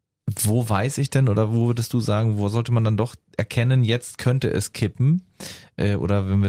wo weiß ich denn oder wo würdest du sagen, wo sollte man dann doch erkennen, jetzt könnte es kippen äh, oder wenn wir